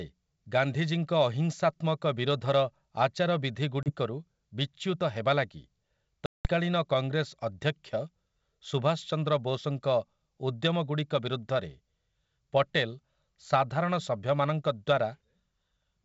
ଗାନ୍ଧୀଜୀଙ୍କ ଅହିଂସାତ୍ମକ ବିରୋଧର ଆଚାରବିଧିଗୁଡ଼ିକରୁ ବିଚ୍ୟୁତ ହେବା ଲାଗି ତତ୍କାଳୀନ କଂଗ୍ରେସ ଅଧ୍ୟକ୍ଷ ସୁଭାଷ ଚନ୍ଦ୍ର ବୋଷ୍‌ଙ୍କ ଉଦ୍ୟମଗୁଡ଼ିକ ବିରୁଦ୍ଧରେ ପଟେଲ୍ ସାଧାରଣ ସଭ୍ୟ ମାନଙ୍କଦ୍ୱାରା